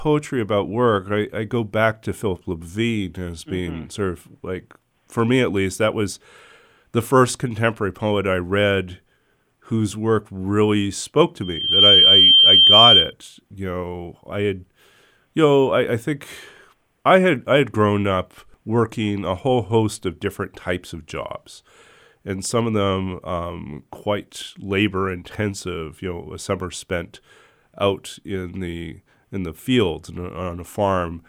poetry about work, I, I go back to Philip Levine as being mm-hmm. sort of like, for me at least, that was the first contemporary poet I read whose work really spoke to me, that I, I, I got it. You know, I had, you know, I, I think I had, I had grown up working a whole host of different types of jobs and some of them um, quite labor intensive. You know, a summer spent out in the in the fields and on a farm